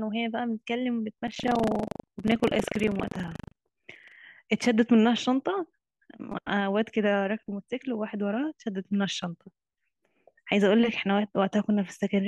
وهي بقى بنتكلم بنتمشى و- وبناكل ايس كريم وقتها اتشدت منها الشنطه آه، واد كده راكب موتوسيكل وواحد وراه اتشدت منها الشنطه عايزه اقول لك احنا وقت- وقتها كنا في السكن